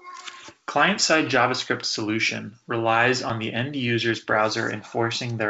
Client-side JavaScript solution relies on the end-user's browser enforcing their